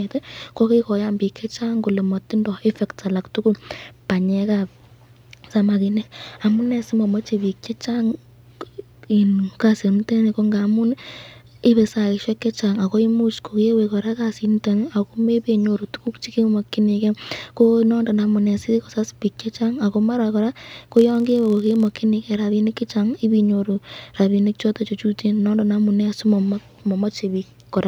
,kokikoyan bik kole matindo effect ake tukul banyekab samakinik.